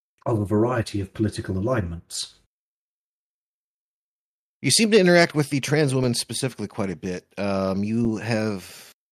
of a variety of political alignments. You seem to interact with the trans women specifically quite a bit. Um, you have